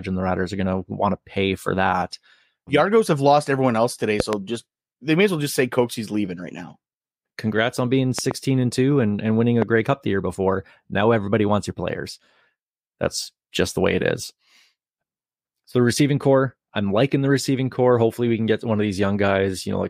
the Riders are going to want to pay for that. The Argos have lost everyone else today, so just they may as well just say Coxie's leaving right now. Congrats on being 16 and 2 and, and winning a Grey Cup the year before. Now everybody wants your players. That's just the way it is. So the receiving core, I'm liking the receiving core. Hopefully, we can get one of these young guys, you know, like